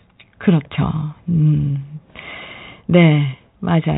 그렇죠. 음. 네, 맞아요.